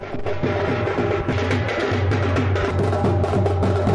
Thank you.